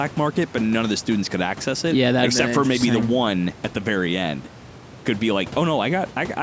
market, but none of the students could access it. Yeah, except for maybe the one at the very end could be like, oh no, I got, I, I